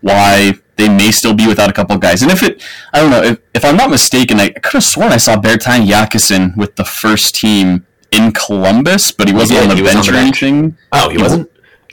why they may still be without a couple guys. And if it, I don't know, if, if I'm not mistaken, I, could have sworn I saw Bertin Jacquesson with the first team in Columbus, but he wasn't he on the he bench on the or anything. Oh, he, he wasn't? W-